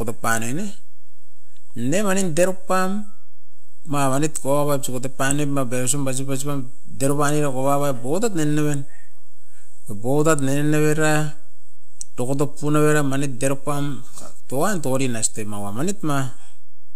padoi ne, neova nen deko top pan mau ainit tokoto uam pasikoto paunit ma biosom basi basi pam dero paunin ako pauau a biokotot neu noven. Oboutat neo novera dokotok peun avera manik terok pam tuan torin aiste mawa manit ma,